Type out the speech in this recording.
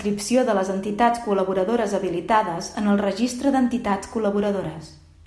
inscripció de les entitats col·laboradores habilitades en el Registre d'entitats col·laboradores.